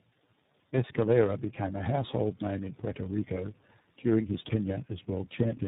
Escalera became a household name in Puerto Rico during his tenure as world champion.